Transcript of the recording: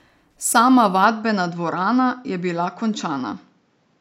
Sama vadbena dvorana je bila končana.